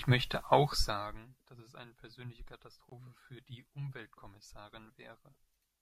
möchte auch sagen, dass es eine persönliche Katastrophe für die Umweltkommissarin wäre.